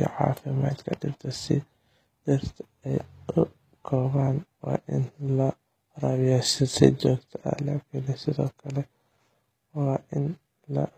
caafimaadka dhirta. Si dhirta ay u kobcaan, waa in la waraabiyaa si joogto ah, laakiin sidoo kale waa in la